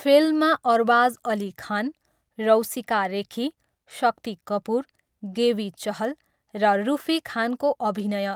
फिल्ममा अरबाज अली खान, रौसिका रेखी, शक्ति कपुर, गेवी चहल र रुफी खानको अभिनय